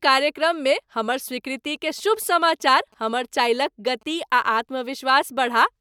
कार्यक्रम मे हमर स्वीकृति के शुभ समाचार हमर चालि क गति आ आत्म्विश्वास बढ़ा